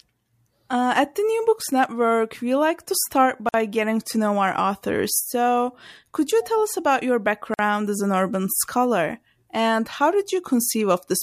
Uh, at the New Books Network, we like to start by getting to know our authors. So, could you tell us about your background as an urban scholar and how did you conceive of this